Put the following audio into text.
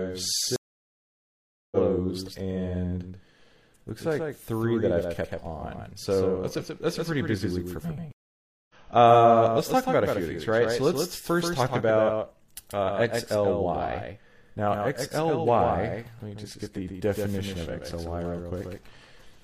five, six closed, and looks like three that I've kept on. So that's a that's a pretty busy week for me. Uh, let's talk about a few of these, right? So let's first talk about uh, XLY. Now XLY, let me just get the definition of XLY real quick.